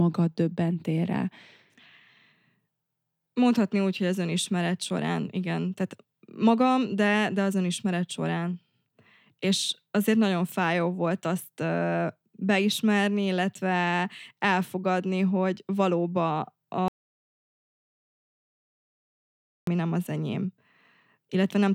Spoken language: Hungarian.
magad döbbentél rá? Mondhatni úgy, hogy az önismeret során, igen. Tehát magam, de, de az önismeret során. És azért nagyon fájó volt azt beismerni, illetve elfogadni, hogy valóban a, ami nem az enyém. Illetve nem